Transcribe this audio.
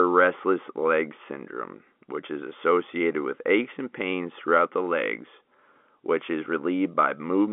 restless leg syndrome which is associated with aches and pains throughout the legs, which is relieved by movement